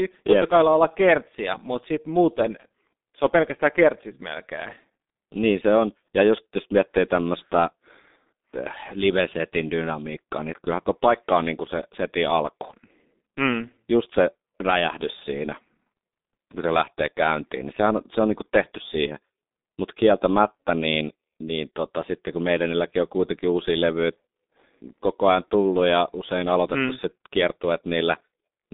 totta kai olla kertsiä, mutta sitten muuten se on pelkästään kertsit melkein. Niin se on, ja just jos miettii tämmöistä live-setin dynamiikkaa, niin kyllähän tuo paikka on niinku se setin alku. Mm. Just se räjähdys siinä, kun se lähtee käyntiin, niin sehän on, se on niin kuin tehty siihen. Mutta kieltämättä, niin, niin tota, sitten kun meidänilläkin on kuitenkin uusi levy koko ajan tullut ja usein aloitettu mm. sitten kiertueet niillä,